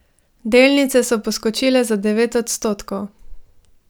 Delnice so poskočile za devet odstotkov.